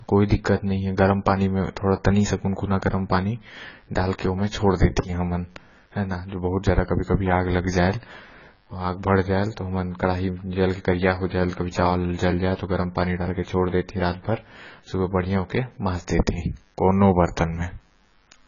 चिकना हो जाहि।